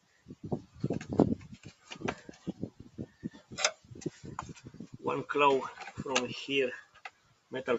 one claw from here metal